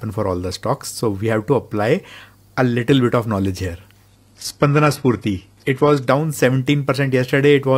for all the stocks. So we have to apply a little bit of knowledge here. Spandana Sphoorty. It was down 17% yesterday, it was